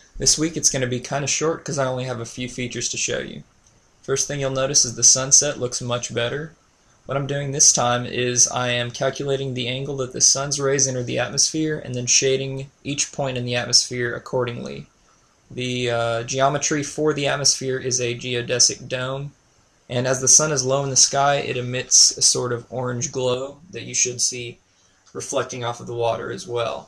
This week it's going to be kind of short because I only have a few features to show you. First thing you'll notice is the sunset looks much better. What I'm doing this time is I am calculating the angle that the sun's rays enter the atmosphere and then shading each point in the atmosphere accordingly. The uh, geometry for the atmosphere is a geodesic dome, and as the sun is low in the sky, it emits a sort of orange glow that you should see reflecting off of the water as well.